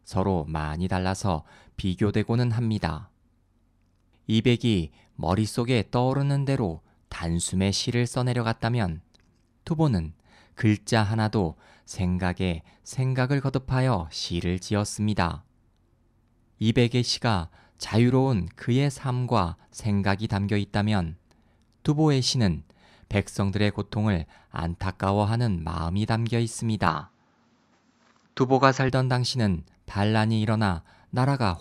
서로 많이 달라서 비교되고는 합니다. 이백이 머릿속에 떠오르는 대로 단숨에 시를 써내려갔다면 투보는 글자 하나도 생각에 생각을 거듭하여 시를 지었습니다. 이백의 시가 자유로운 그의 삶과 생각이 담겨 있다면 투보의 시는 백성들의 고통을 안타까워하는 마음이 담겨 있습니다. 두보가 살던 당시는 반란이 일어나 나라가